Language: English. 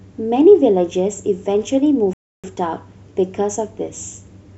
many villagers eventually moved out because of this